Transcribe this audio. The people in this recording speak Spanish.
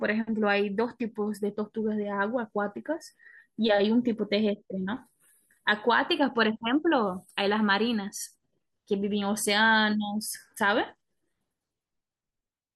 Por ejemplo, hay dos tipos de tortugas de agua acuáticas y hay un tipo terrestre, ¿no? Acuáticas, por ejemplo, hay las marinas que viven en océanos, ¿sabes?